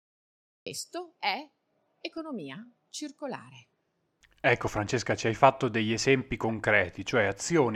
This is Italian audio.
questo è economia circolare. Ecco Francesca, ci hai fatto degli esempi concreti, cioè azioni